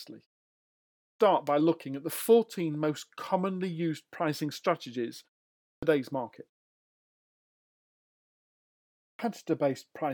start by looking at the 14 most commonly used pricing strategies today's market. Competitor based pricing